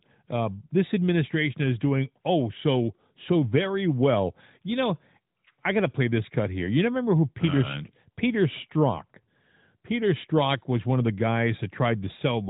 uh, this administration is doing oh so so very well. You know, I got to play this cut here. You remember who Peter right. Peter Strzok? Peter Strzok was one of the guys that tried to sell the